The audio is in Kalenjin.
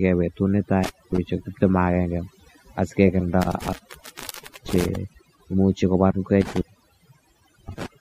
gei petut ne tai petut nepo tiptem ak agenge asikekirinda che imuchi kopar ngokaichutok